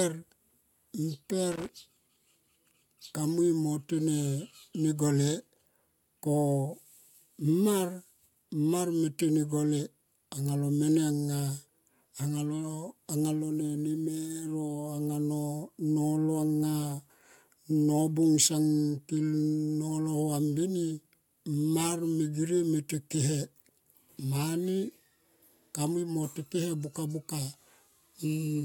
Mper kamui mo te ne gole ko mar, mar me te negole anga lo mene anga anga lo nemer oh anga nolo anga nobung song kili oh holo hua mbini. Mar me girie me tekehe, mani kamui mo to kehe buka buka,